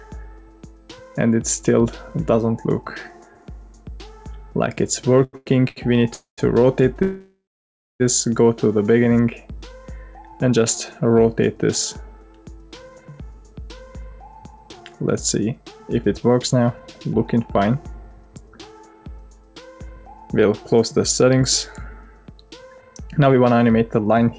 and it still doesn't look like it's working we need to rotate this go to the beginning and just rotate this let's see if it works now looking fine we'll close the settings now we want to animate the line